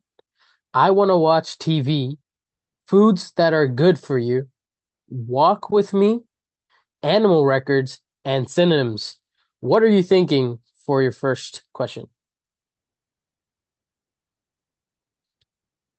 I Want to Watch TV, Foods That Are Good for You, Walk with Me, Animal Records, and Synonyms. What are you thinking for your first question?